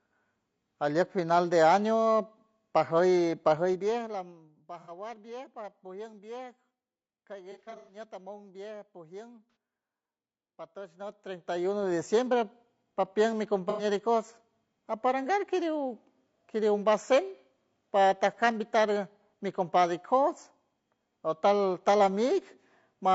alieck final de año pajuñ pajuñ viej lam pajawar viej para pu iend viej callek cada ñiat amon viej pujien patush nüt treinta y uno de diciembre papien mi compañero ikojts aparangaw kiriw kiriw basen pajtaca invitar mi compadre ikojts o tal- tal amig ma